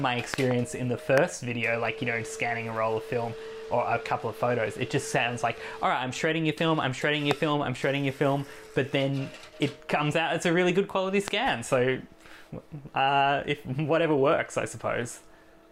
my experience in the first video, like, you know, scanning a roll of film or a couple of photos, it just sounds like, all right, I'm shredding your film, I'm shredding your film, I'm shredding your film, but then it comes out, it's a really good quality scan. So, uh, if whatever works, I suppose.